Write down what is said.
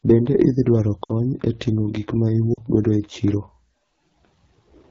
Bende idhi dwaro e ting`o gikma iwuok godo e chiro?